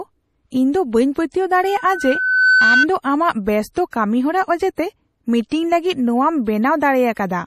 ᱤᱧ ᱫᱚ ᱵᱟᱹᱧ ᱯᱟᱹᱛᱭᱟᱹᱣ ᱫᱟᱲᱮᱭᱟᱜᱼᱟ ᱡᱮ ᱟᱢ ᱫᱚ ᱟᱢᱟᱜ ᱵᱮᱥᱛᱚ ᱠᱟᱹᱢᱤᱦᱚᱨᱟ ᱚᱡᱮᱛᱮ ᱢᱤᱴᱤᱝ ᱞᱟᱹᱜᱤᱫ ᱱᱚᱣᱟᱢ ᱵᱮᱱᱟᱣ ᱫᱟᱲᱮᱭᱟᱠᱟᱫᱟ